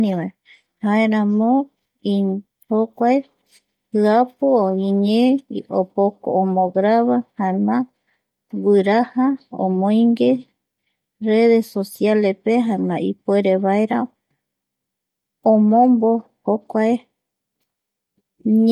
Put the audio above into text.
jaeramo jokuae jiapu o iñee opoko omograba jaema guiraja omboingue redes sociaespe jaema ipuerevaera. omombo jokuae